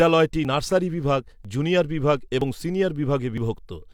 বিদ্যালয়টি নার্সারি বিভাগ, জুনিয়র বিভাগ এবং সিনিয়র বিভাগে বিভক্ত।